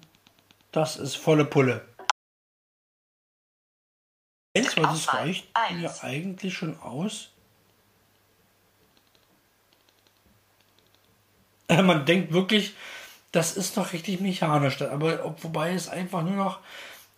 das ist volle Pulle. 1, weil das reicht 1. mir eigentlich schon aus. Man denkt wirklich, das ist noch richtig mechanisch, aber ob, wobei es einfach nur noch